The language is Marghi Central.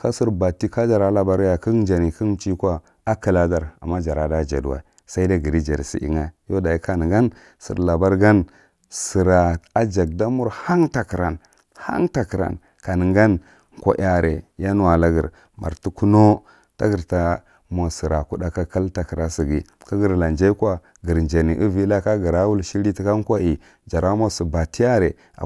baffti kajara labar yaye kaghu janiko acladar amma jara da jadiwa sai gha ti jadi singa, yau ɗachi kanegan sir labr gan, sira agakda mur han takiran, han takiran, ka negan ko iye aree ya newalagry mary tilinow tagre ta mo sira kuɗɗa kalkal takra sighi ka ghiry la jaye ko are jane ivi laka gra wul siri take koiye jara mo si batti are a